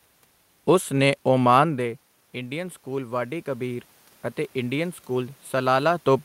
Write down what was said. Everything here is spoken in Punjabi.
ਉਸ ਨੇ ਓਮਾਨ ਦੇ ਇੰਡੀਅਨ ਸਕੂਲ ਵਾਡੀ ਕਬੀਰ ਅਤੇ ਇੰਡੀਅਨ ਸਕੂਲ, ਸਲਾਲਾਹ ਤੋਂ